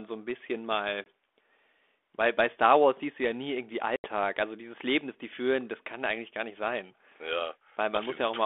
so ein bisschen mal. Weil bei Star Wars siehst du ja nie irgendwie Alltag. Also dieses Leben, das die führen, das kann eigentlich gar nicht sein. Ja. Weil man muss ja auch mal